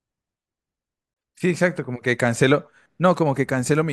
Sí, exacto, como que cancelo, no, como que cancelo mi